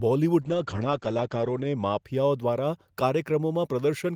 બોલિવૂડના ઘણા કલાકારોને માફિયાઓ દ્વારા કાર્યક્રમોમાં પ્રદર્શન